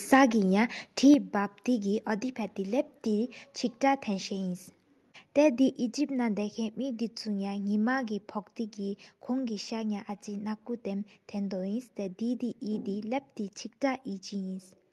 ཨོ་དེ་ག་དྱད་ས་གིི་ཡུང་དེ་བང་། ཨོ་དེ་ཕརྟེ་ལབ་ཏེ་ཕྱིགས་འཕུ་ར་གིིན། ཏེ་་ཡེ་ཨིཇཬ་པྥ་ནང་དགེ་ཧར་ལེ་གི་དྲ་དམ་འབྲའིནས། ནི་མ་གི་ཕོཀྟ་གི་ཁུགྲ་གསར་ཨཿ་ཆེ་ཆངམོ་པ་སར་བང། ནང་གདཅད་རོང་བྱིམ་ཚོད་འབྲ་ནམ་གླིགས་པ་་ངས།